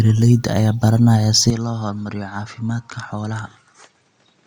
Beeralayda ayaa baranaya sida loo horumariyo caafimaadka xoolaha.